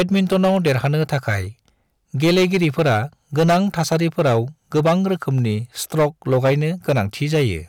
बेडमिंटनाव देरहानो थाखाय, गेलेगिरिफोरा गोनां थासारिफोराव गोबां रोखोमनि स्ट्रक लागायनो गोनांथि जायो।